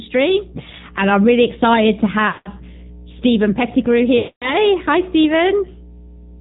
industry. And I'm really excited to have Steven Pettigrew here today. Hi, Steven.